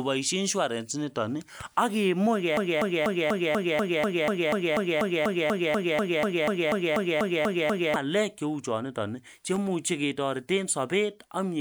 koboishe insurance niton akemuch keyaen ng'alek cheu chonoton cheamuchin ketorete sobet ak